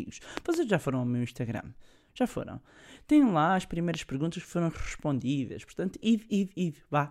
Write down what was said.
Vocês já foram ao meu Instagram? Já foram. Tem lá as primeiras perguntas que foram respondidas. Portanto, id, id, id. Vá,